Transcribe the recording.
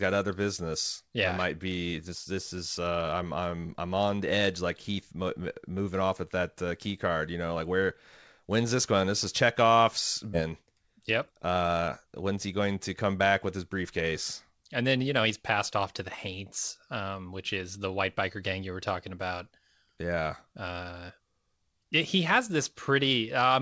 got other business. Yeah, it might be this. This is uh, I'm I'm I'm on the edge, like Heath mo- moving off at that uh, key card. You know, like where when's this going? This is Chekhov's businessman. Yep. Uh, when's he going to come back with his briefcase? And then you know he's passed off to the Haints, um, which is the white biker gang you were talking about. Yeah. Uh, he has this pretty, uh, I'm